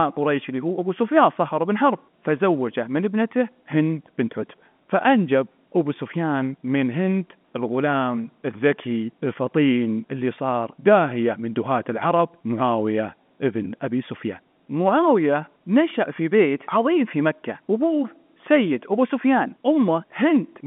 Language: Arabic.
قريش اللي هو ابو سفيان صخر بن حرب فزوجه من ابنته هند بنت عتبه فانجب أبو سفيان من هند الغلام الذكي الفطين اللي صار داهية من دهاة العرب معاوية ابن أبي سفيان معاوية نشأ في بيت عظيم في مكة أبوه سيد أبو سفيان أمه هند